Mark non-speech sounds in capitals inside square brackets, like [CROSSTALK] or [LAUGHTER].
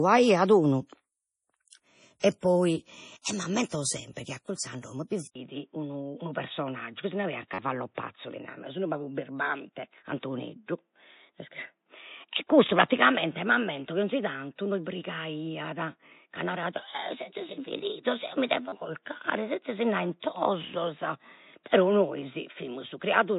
cuaiat unu e poi, eo m'ammento sempre chi accurzu a domo bi fit unu, unu personazu, chi si naraiat cavallo pazzo, li [UNINTELLIGIBLE] [UNINTELLIGIBLE] unu pagu birbante Antoneddu, e custu pratigamente m'ammento chi 'onzi tantu nos brigaiat, ca [UNINTELLIGIBLE] ei sezis isvilidos, eo mi devo corcare, sezis innaentosas, però nois fimus criaduras,